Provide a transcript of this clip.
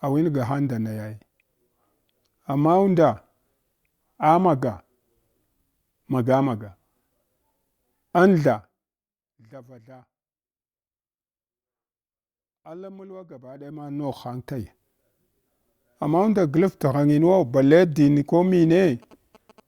awin ga hang nda naya ai amma unda amaga, maga-maga, antha thawatha, ala malwa gabadayama nogh hang taya amma unda glafab t’ ghanginuro bale dine ko mine